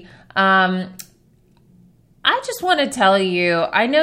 Um, I just want to tell you, I know